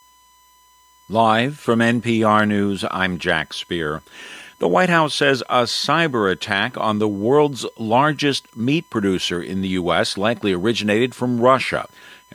Live from NPR News, I'm Jack Speer. The White House says a cyber attack on the world's largest meat producer in the U.S. likely originated from Russia.